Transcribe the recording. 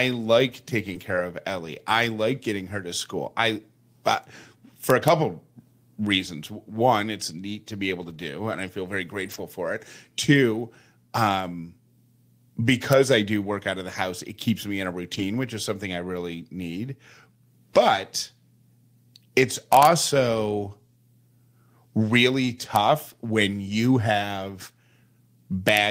like taking care of Ellie. I like getting her to school. I, but for a couple reasons. One, it's neat to be able to do, and I feel very grateful for it. Two, um, because I do work out of the house, it keeps me in a routine, which is something I really need. But it's also really tough when you have bad